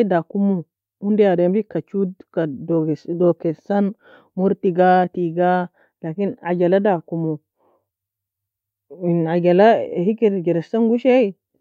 dakomou undaie ademri kagoo dogkesa, Murtiga teaga, لكن عجلة dakkomu, in عجلة hikr jeresteng ushae?